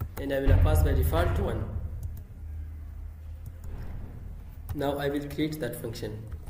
and I will pass by default one. Now I will create that function